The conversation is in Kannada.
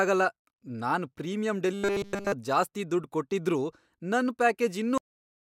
ನಾನ್ ಪ್ರೀಮಿಯಂ ಡೆಲಿವರಿಗೇಂತ ಜಾಸ್ತಿ ದುಡ್ಡ್ ಕೊಟ್ಟಿದ್ರೂ ನನ್ ಪ್ಯಾಕೇಜ್ ಇನ್ನೂ